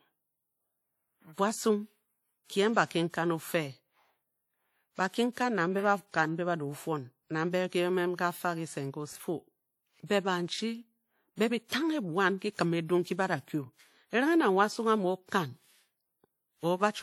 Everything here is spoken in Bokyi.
buasung kye bakinkan ofe. bakinkan na mbe ba da o fuon. ne mbe ka fa kise be banchi be bi tangke buan kikim edu nki ba da kyu erenghe nang wasung amu o-kan. o-bachi